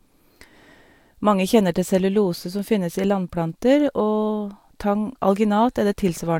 Mange kjenner til cellulose, som finnes i landplanter, og tang alginat er det tilsvarende